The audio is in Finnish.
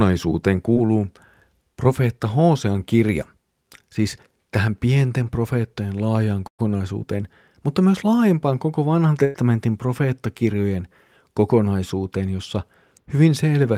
kokonaisuuteen kuuluu profeetta Hosean kirja, siis tähän pienten profeettojen laajaan kokonaisuuteen, mutta myös laajempaan koko vanhan testamentin profeettakirjojen kokonaisuuteen, jossa hyvin selvästi